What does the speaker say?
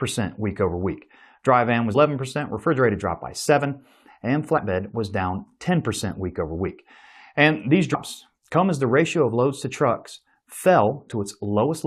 week over week. Dry van was 11%, refrigerated dropped by 7 and flatbed was down 10% week over week. And these drops come as the ratio of loads to trucks fell to its lowest